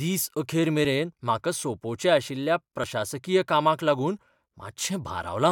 दीस अखेरमेरेन म्हाका सोंपोवचें आशिल्ल्या प्रशासकीय कामाक लागून मातशें भारावलां